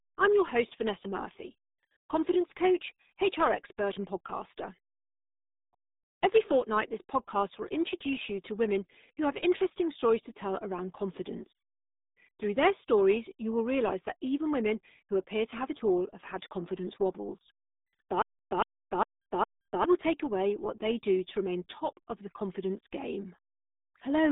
I'm your host, Vanessa Murphy, confidence coach, HR expert, and podcaster. Every fortnight, this podcast will introduce you to women who have interesting stories to tell around confidence. Through their stories, you will realise that even women who appear to have it all have had confidence wobbles. But will take away what they do to remain top of the confidence game. Hello,